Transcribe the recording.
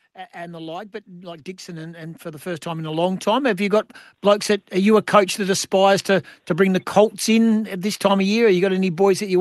and the like, but like Dixon and, and for the first time in a long time, have you got blokes that, are you a coach that aspires to, to bring the Colts in at this time of year? Are you got any boys that you